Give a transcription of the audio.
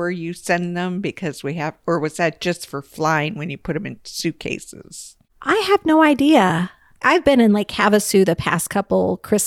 you send them because we have or was that just for flying when you put them in suitcases? I have no idea. I've been in like Havasu the past couple Christmas